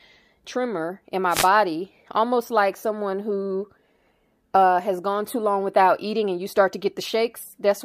tremor in my body, almost like someone who uh, has gone too long without eating and you start to get the shakes. That's